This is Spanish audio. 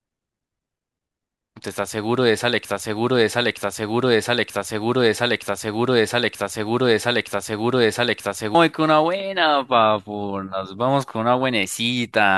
¿Usted está seguro de esa elección vamos con una buena, papu. Nos vamos con una buenecita.